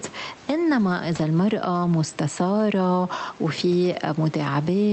إنما إذا المرأة مستسارة وفي مداعبات